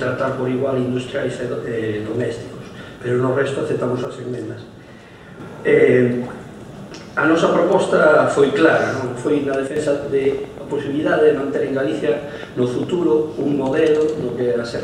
tratar por igual industriais e eh, domésticos pero no resto aceptamos as enmendas eh, a nosa proposta foi clara non? foi na defensa de a posibilidade de manter en Galicia no futuro un modelo do que as